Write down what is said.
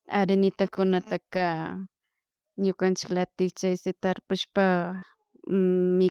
harinitakunataka ñukanchiklatik chaysi tarpushpa